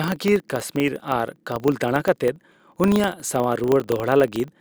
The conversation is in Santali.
ᱡᱟᱦᱟᱝᱜᱤᱨ ᱠᱟᱥᱢᱤᱨ ᱟᱨ ᱠᱟᱵᱩᱞ ᱫᱟᱲᱟ ᱠᱟᱛᱮ ᱩᱱᱤᱭᱟᱜ ᱥᱟᱣᱟᱨ ᱨᱩᱣᱟᱹᱲ ᱫᱚᱲᱦᱟ ᱞᱟᱹᱜᱤᱫ